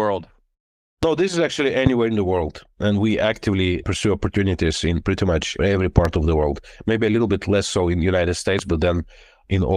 world? No, this is actually anywhere in the world. And we actively pursue opportunities in pretty much every part of the world. Maybe a little bit less so in the United States, but then in all